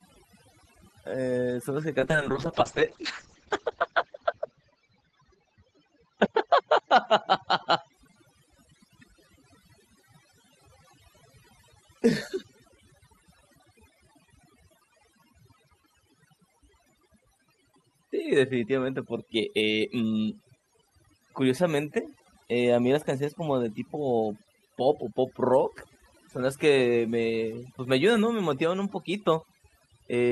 Eh, son los que cantan en Rosa Pastel. Sí, definitivamente, porque eh, mm, curiosamente, eh, a mí las canciones como de tipo pop o pop rock son las que me, pues me ayudan, ¿no? Me motivan un poquito. Eh,